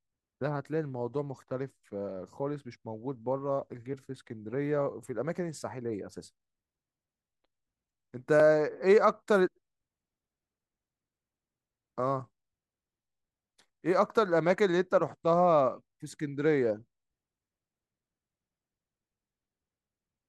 ده هتلاقي الموضوع مختلف آه، خالص مش موجود بره غير في اسكندرية في الأماكن الساحلية أساسا أنت إيه أكتر آه إيه أكتر الأماكن اللي أنت رحتها في اسكندرية